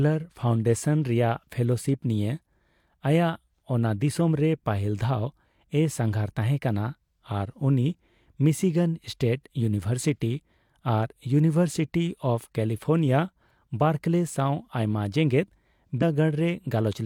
foundation ᱨᱮᱭᱟᱜ fellowship ᱱᱤᱭᱟᱹ ᱟᱭᱟᱜ ᱚᱱᱟᱫᱤᱥᱚᱢ ᱨᱮ ᱯᱟᱹᱦᱤᱞ ᱫᱷᱟᱣᱮ ᱥᱟᱸᱜᱷᱟᱨ ᱛᱟᱦᱮᱸᱠᱟᱱᱟ, ᱟᱨ ᱩᱱᱤ ᱢᱤᱥᱤᱜᱟᱱ ᱥᱴᱮᱴ ᱤᱭᱩᱱᱤᱵᱷᱟᱨᱥᱤᱴᱤ ᱟᱨ ᱤᱭᱩᱱᱤᱵᱷᱟᱨᱥᱤᱴᱤ ᱚᱯᱷ ᱠᱮᱞᱤᱯᱷᱚᱨᱱᱤᱭᱟ ᱵᱟᱨᱠᱞᱮ ᱥᱟᱣ ᱟᱭᱢᱟ ᱡᱮᱜᱮᱫ ᱵᱤᱨᱫᱟᱹᱜᱟᱲ ᱨᱮᱭ ᱜᱟᱞᱚᱪ